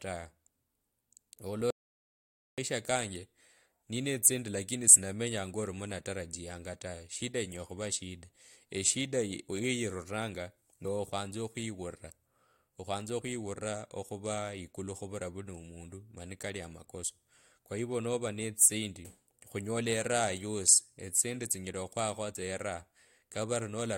tawe nalola maisha kanje ninetsisendi lakini sinomenyanga ori munatarajianga tawe shiala inyala khuvaa shina eshida ye weeyiruranga niwe khwanda khwiwurira. Okhwanza khwiura okhuvaa ikulu okhura kila omundu mani kali amatsotso kwa hivyo nova netsisendi khunyola eraha yosi etsisendi tsinyela okhukhwakho tsa eraa. kava vari